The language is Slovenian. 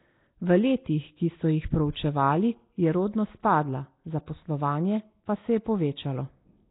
V letih, ki so jih proučevali, je rodnost padla, zaposlovanje pa se je povečalo.